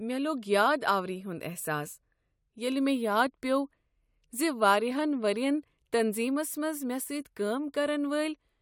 مےٚ لوٚگ یاداوری ہُند احساس ییلہ مےٚ یاد پیوٚو زِ واریہن ورۍین تنظیمس منز مےٚ سۭتی کٲم کرن وٲلۍ